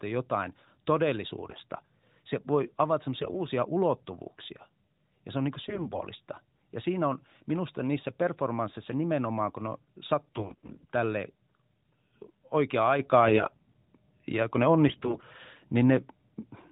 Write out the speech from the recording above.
jotain todellisuudesta. Se voi avata semmoisia uusia ulottuvuuksia. Ja se on niin kuin symbolista. Ja siinä on minusta niissä performansseissa nimenomaan, kun ne sattuu tälle oikea aikaa ja, ja kun ne onnistuu, niin ne,